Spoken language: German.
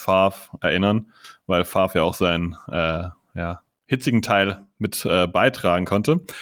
Favre erinnern, weil Favre ja auch seinen äh, ja, hitzigen Teil mit äh, beitragen konnte.